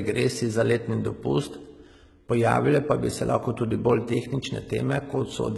regresi za letni dopust, pojavile pa bi se lahko tudi bolj tehnične teme, kot so